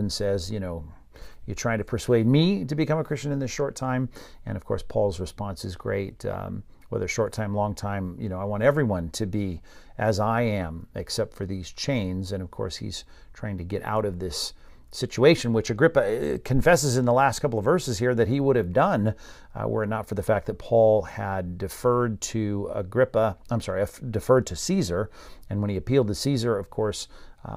says, you know, you're trying to persuade me to become a Christian in this short time. And of course, Paul's response is great. Um, whether short time, long time, you know, I want everyone to be as I am, except for these chains. And of course, he's trying to get out of this situation, which Agrippa uh, confesses in the last couple of verses here that he would have done uh, were it not for the fact that Paul had deferred to Agrippa, I'm sorry, uh, deferred to Caesar. And when he appealed to Caesar, of course, uh,